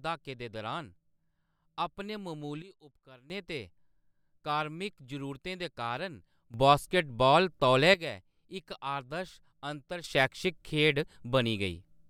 द्हाकें दे दुरान, अपने ममूली उपकरणें ते कार्मिक जरूरतें दे कारण बास्केटबाल तौले गै इक आदर्श अंतर-शैक्षिक खेढ बनी गेई।